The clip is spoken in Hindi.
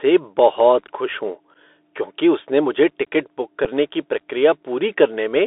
से बहुत खुश हूं क्योंकि उसने मुझे टिकट बुक करने की प्रक्रिया पूरी करने में